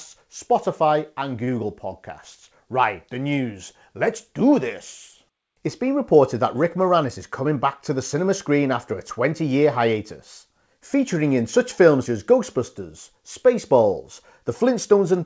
Spotify, and Google Podcasts. Right, the news. Let's do this. It's been reported that Rick Moranis is coming back to the cinema screen after a 20 year hiatus. Featuring in such films as Ghostbusters, Spaceballs, The Flintstones, and